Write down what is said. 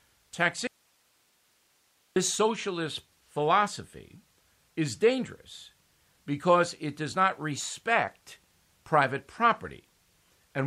taxation. This socialist philosophy is dangerous because it does not respect private property and